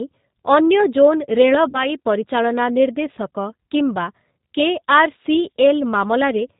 ଅନ୍ୟ ଜୋନ୍ ରେଳବାଇ ପରିଚାଳନା ନିର୍ଦ୍ଦେଶକ କିମ୍ବା କେଆର୍‌ସିଏଲ୍ ମାମଲାରେ